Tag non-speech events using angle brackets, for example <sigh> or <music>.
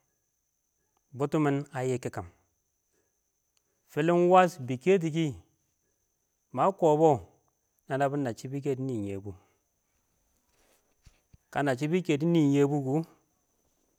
bʊtʊmɪn ə yɪkkɪkən <noise> fɪlɪnwəs bɪ kɛ tɪ kɪ ɪng mə kɔbɔ nə nəbbʊ nəsshɪ dɪ nɪn yɛbʊ <noise> kənə shɪ bɪ kɛ dɪ nɪn yɛbʊ kɔ